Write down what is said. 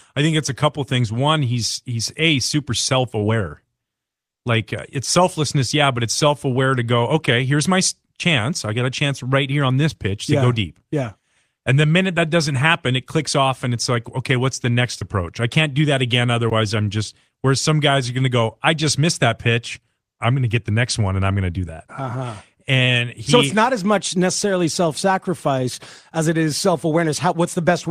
I think it's a couple things. One, he's he's a super self aware. Like uh, it's selflessness, yeah, but it's self aware to go, okay, here's my chance. I got a chance right here on this pitch to yeah. go deep. Yeah. And the minute that doesn't happen, it clicks off and it's like, okay, what's the next approach? I can't do that again. Otherwise, I'm just, whereas some guys are going to go, I just missed that pitch. I'm going to get the next one and I'm going to do that. Uh-huh. And he, so it's not as much necessarily self sacrifice as it is self awareness. How, what's the best